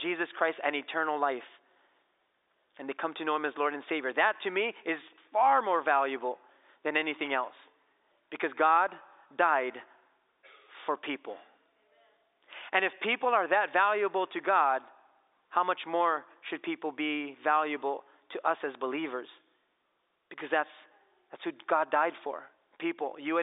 Jesus Christ and eternal life and they come to know Him as Lord and Savior. That to me is far more valuable than anything else because God died for people. And if people are that valuable to God, how much more should people be valuable to us as believers? Because that's, that's who God died for people, you